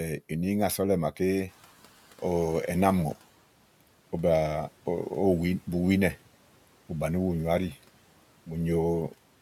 ènì ìí ŋa sòo ɔ̀lɛ̀ màaké òó ɛnɛ́ àámi ówó baa, ówó bo wu ínɛ́ ówó bà nì úwù nyoà áɖi ówó bo nyo